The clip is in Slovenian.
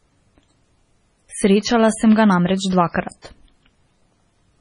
Srečala sem ga namreč dvakrat.